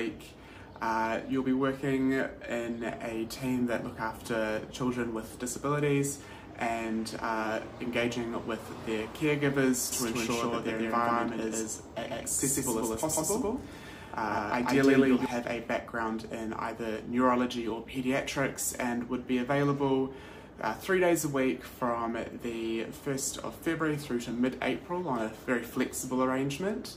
week. Uh, you'll be working in a team that look after children with disabilities and uh, engaging with their caregivers to ensure that their environment is accessible as possible. Uh, ideally, you'll have a background in either neurology or pediatrics and would be available uh, three days a week from the 1st of February through to mid-April on a very flexible arrangement.